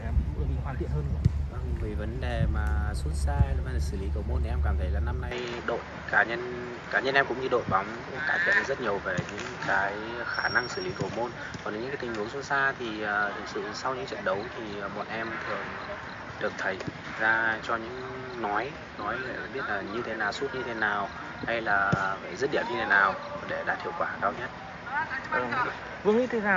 Vương mình hoàn thiện hơn không? Vâng, về vấn đề mà sút xa và xử lý cầu môn thì em cảm thấy là năm nay đội cá nhân cá nhân em cũng như đội bóng cũng cải thiện rất nhiều về những cái khả năng xử lý cầu môn. Còn những cái tình huống sút xa thì thực sự sau những trận đấu thì bọn em thường được thầy ra cho những nói nói biết là như thế nào sút như thế nào hay là phải dứt điểm như thế nào để đạt hiệu quả cao nhất ừ. Vương nghĩ thế nào